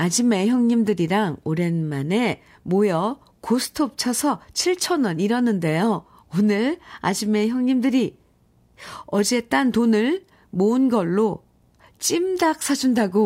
아줌매 형님들이랑 오랜만에 모여 고스톱 쳐서 7,000원 잃었는데요. 오늘 아줌매 형님들이 어제 딴 돈을 모은 걸로 찜닭 사준다고